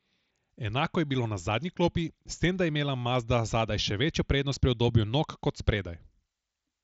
Enako je bilo na zadnji klopi, s tem da je imela mazda zadaj še večjo prednost pri udobju nog kot spredaj.